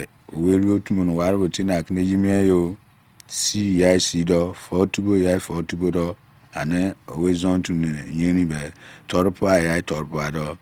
owermene wari botimi nakene eyi miei yo siyi yai sido oou tuboiyi yai doutubo do ani owo ezon otu mene eyerin be toiupueiya torupua do